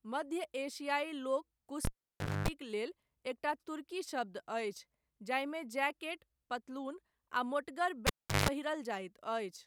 मध्य एशियाइ लोक कुश्ती शैलीक लेल, एकटा तुर्की शब्द अछि, जाहिमे जैकेट, पतलून आ मोटगर पहिरल जाइत अछि।